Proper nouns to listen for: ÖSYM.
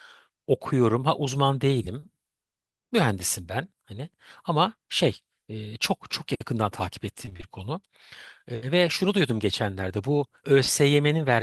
okuyorum. Ha uzman değilim. Mühendisim ben hani ama şey e, çok çok yakından takip ettiğim bir konu E, ve şunu duydum geçenlerde bu ÖSYM'nin